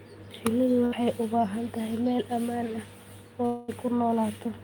Shinnidu waxay u baahan tahay meel ammaan ah oo ku noolaato.